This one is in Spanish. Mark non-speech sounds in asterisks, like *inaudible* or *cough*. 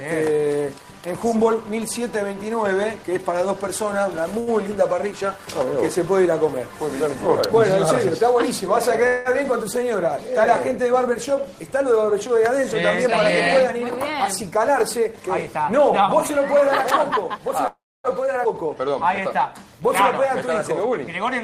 Este, en Humboldt 1729, que es para dos personas, una muy linda parrilla ah, que se puede ir a comer. Bueno, en serio, está buenísimo. Vas a quedar bien con tu señora. Está la gente de Barber Shop, está lo de Barber Shop ahí adentro también para que puedan ir a acicalarse. Ahí está. No, vos se lo podés dar a *laughs* Coco. Vos se lo ah. podés dar a Coco. Perdón. Ahí está. Vos se lo podés dar a tu hijo. Gregorio